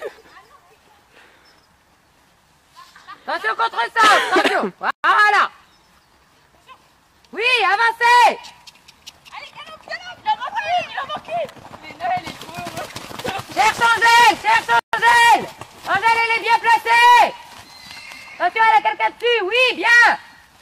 Voilà Oui, avancez Allez, galope, galope Il en manqué. Il a manqué, Les Cherche Angèle Cherche Angèle Angèle, elle est bien placée Attention, elle a quelqu'un dessus Oui, bien